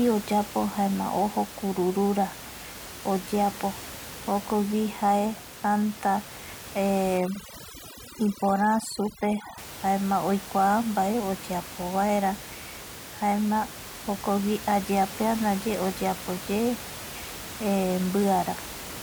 oyapo jaema ojo kururura oyepo jokogui jae tata iporaa supe jaema oikuaa mbae oyeapovaera jaema jokogui ayepea ndaye oyeapoye mbiara